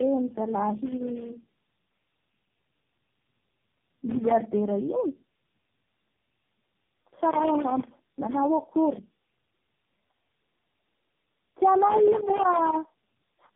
amin'ny zaahy milliardera igny tsarao agnamiko annao akory, tianao i moa tsy